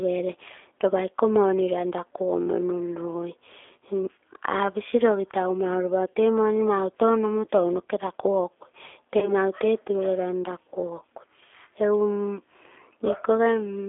ropa ikoo money ranralekoro nun nunugui. Aposi rogitagu mautou nomu money noke rakugokui, tee mautee turuge nan rakugoi kai. Egu igikoge